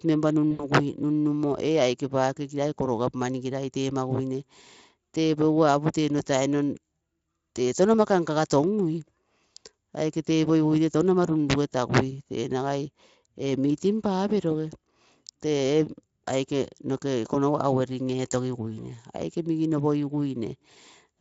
member run nugui ee aike apogigui tee nno tai noro touno ama kan kaga togum aike tepogiguine touno ama runnege tugui eenagai ee meeting papiroge tee aike ikonogu avoiding etogiguine aike miginopo giguinee